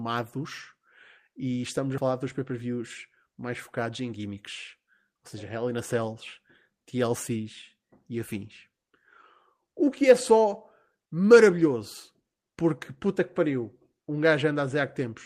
reformados e estamos a falar dos pay-per-views mais focados em gimmicks. Ou seja, Hell in a Cells, TLCs e afins. O que é só maravilhoso. Porque, puta que pariu, um gajo anda a dizer há tempos,